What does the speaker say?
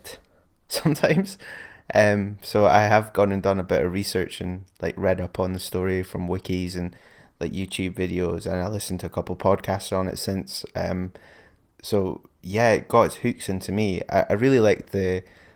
sometimes. Um, so I have gone and done a bit of research and like read up on the story from wikis and like YouTube videos, and I listened to a couple podcasts on it since. Um, so yeah, it got its hooks into me. I, I really liked the